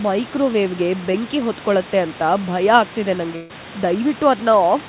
ಮೈಕ್ರೋವೇವ್‌ಗೆ ಬೆಂಕಿ ಹೊತ್ಕೊಳತ್ತೆ ಅಂತ ಭಯ ಆಗ್ತಿದೆ ನಂಗೆ. ದಯ್ವಿಟ್ಟು ಅದ್ನ ಆಫ್